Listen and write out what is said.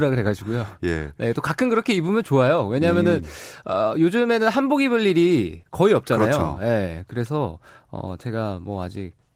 그래가지고요. 예. 네, 또 가끔 그렇게 입으면 좋아요. 왜냐하면은 음. 어, 어, 요즘에는 한복 입을 일이 거의 없잖아요. 그렇죠. 예. 그래서 어 제가 뭐 아직